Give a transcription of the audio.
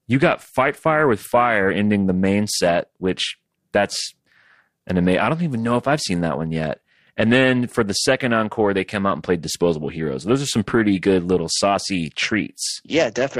You got Fight Fire with Fire ending the main set, which that's an amazing. I don't even know if I've seen that one yet. And then for the second encore, they come out and played Disposable Heroes. Those are some pretty good little saucy treats. Yeah,